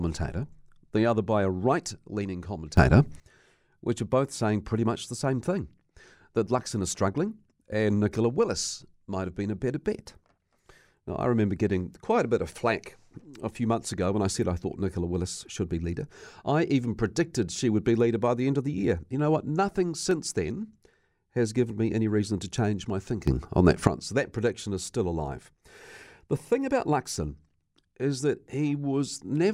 commentator, the other by a right leaning commentator, which are both saying pretty much the same thing that Luxon is struggling and Nicola Willis might have been a better bet. Now, I remember getting quite a bit of flack a few months ago when I said I thought Nicola Willis should be leader. I even predicted she would be leader by the end of the year. You know what? Nothing since then has given me any reason to change my thinking on that front. So that prediction is still alive. The thing about Luxon is that he was never